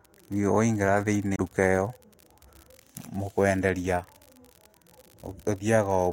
naguo waingĩra thĩini ndukaĩyo mũkwenderia, ũthiaga